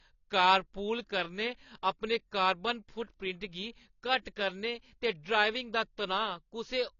carpool करने, अपने carbon footprint गी घट्ट करने ते ड्राइविंग दा तनाऽ कुसै